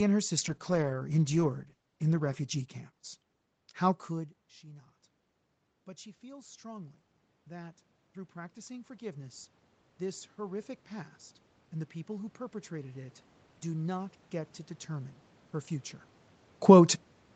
and her sister Claire endured in the refugee camps. How could she not? But she feels strongly that through practicing forgiveness, this horrific past and the people who perpetrated it do not get to determine her future. Quote,